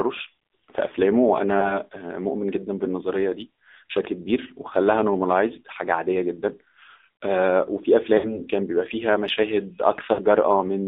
التحرش في افلامه وانا آه، مؤمن جدا بالنظريه دي بشكل كبير وخلاها نورمالايزد حاجه عاديه جدا آه، وفي افلام كان بيبقى فيها مشاهد اكثر جرأه من